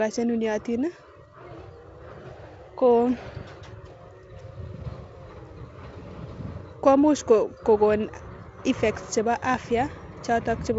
chenuniotin nii ko komuch kokon effect chebo afya choton chebo